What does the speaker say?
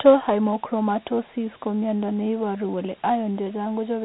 hemochromatosis ko miondo ne iporu kole iron chechang kochopo